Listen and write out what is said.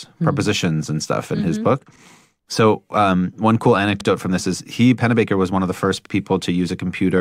mm-hmm. prepositions, and stuff in mm-hmm. his book. So um, one cool anecdote from this is he Pennebaker was one of the first people to use a computer